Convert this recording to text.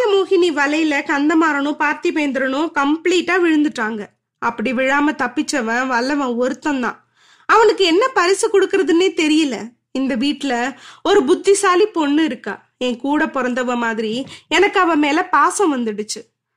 மோகினி வலையில கந்தமாறனும் பார்த்திபேந்திரனும் கம்ப்ளீட்டா விழுந்துட்டாங்க அப்படி விழாம தப்பிச்சவன் வல்லவன் ஒருத்தந்தான் அவனுக்கு என்ன பரிசு கொடுக்கறதுன்னே தெரியல இந்த வீட்டுல ஒரு புத்திசாலி பொண்ணு இருக்கா என் கூட பிறந்தவ மாதிரி எனக்கு அவன் மேல பாசம் வந்துடுச்சு